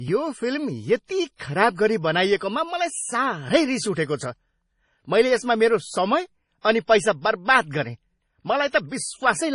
यो फिल्म यति खराब गरी बनाइएकोमा मलाई साह्रै रिस उठेको छ। मैले यसमा मेरो समय अनि पैसा बर्बाद गरेँ, मलाई त विश्वासै